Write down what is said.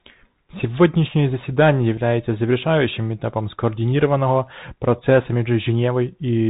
Сегодняшнее заседание является завершающим этапом скоординированного процесса между Женевой и